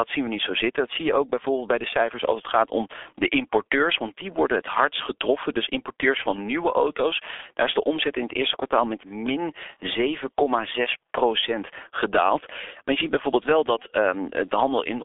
zien we niet zo zitten. Dat zie je ook bijvoorbeeld bij de cijfers als het gaat om de importeurs. Want die worden het hardst getroffen. Dus importeurs van nieuwe auto's. Daar is de omzet in het eerste kwartaal met min 7,6 gedaald. Maar je ziet bijvoorbeeld wel dat ehm, de handel in